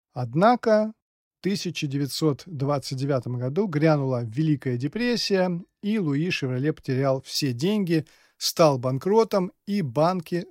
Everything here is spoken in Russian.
Однако в 1929 году грянула Великая депрессия, и Луи Шевроле потерял все деньги, стал банкротом, и банки